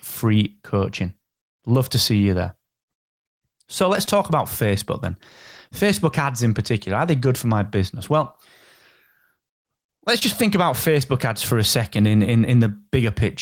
free coaching. Love to see you there. So let's talk about Facebook then. Facebook ads in particular, are they good for my business? Well, let's just think about Facebook ads for a second in, in, in the bigger picture.